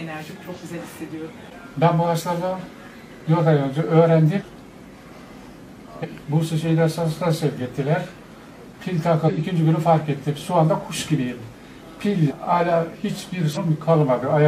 enerjik, çok güzel hissediyorum. Ben bu hastalığı 4 ay önce öğrendim. Bursa Şehir Hastanesi'ne sevk ettiler. Pil takıldı, ikinci günü fark ettim. Şu anda kuş gibiyim. Pille hala hiçbir sorunum kalmadı.